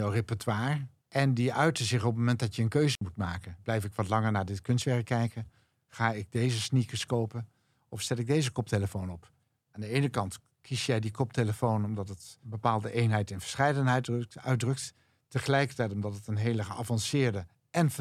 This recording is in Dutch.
jouw repertoire. En die uiten zich op het moment dat je een keuze moet maken. Blijf ik wat langer naar dit kunstwerk kijken? Ga ik deze sneakers kopen? Of zet ik deze koptelefoon op? Aan de ene kant kies jij die koptelefoon omdat het een bepaalde eenheid in verscheidenheid uitdrukt. Tegelijkertijd omdat het een hele geavanceerde en